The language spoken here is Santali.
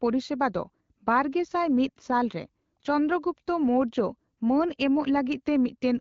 ᱯᱚᱨᱤᱥᱮᱵᱟ ᱫᱚ ᱵᱟᱨᱜᱮᱥᱟᱭ ᱢᱤᱛ ᱥᱟᱞ ᱨᱮ ᱪᱚᱱᱫᱨᱚ ᱜᱩᱯᱛᱚ ᱢᱳᱨᱡᱚ ᱢᱟᱹᱱ ᱮᱢᱚᱜ ᱞᱟᱹᱜᱤᱫ ᱛᱮ ᱢᱤᱫᱴᱟᱝ